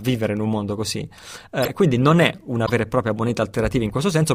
vivere in un mondo così. Eh, quindi non è una vera e propria moneta alternativa in questo senso,